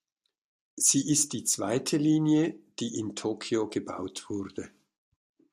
Sie ist die zweite Linie, die in Tokio gebaut wurde.